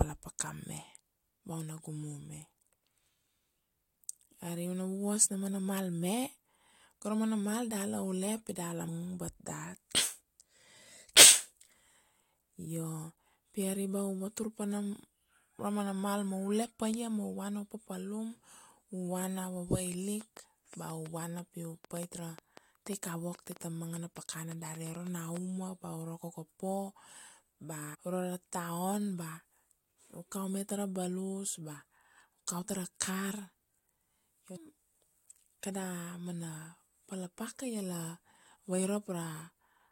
pala pakam me, ba u na gumu me. Ari u na vuvuas na mana mal me, go ra mana mal da la ule pi da la mong bat dat. Io, pi ari ba u vatur pa nam ra mana mal ma ule pa ia ma u vana papalum, u vana vavailik, ba u vana pi u pait ra taik a work tai ta manga na pakana dari ari aro nauma ba aro Kokopo, ba uro ra town, ba u kau me tara balus ba u kau tara kar. Io kada mana pala paka iala vairop ra